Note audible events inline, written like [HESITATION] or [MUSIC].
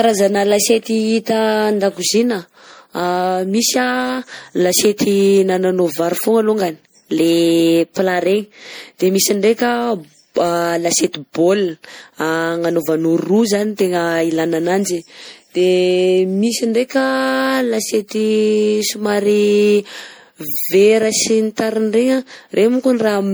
Karazana lasety hita an-dakozina: misy lasety hinananao vary fogna alongany le plat regny, de misy ndreka b- [HESITATION] lasety bol hagnanaovanao ro zany no tegna ilana ananjy, de misy ndreka lasety somary vera sy ny tariny regny regny mokony raha